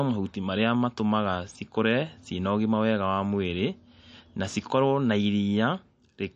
mahuti marĩa matũmaga ikũre ciĩna ũgima mwega wa mwĩrĩ, na cikorwo na iria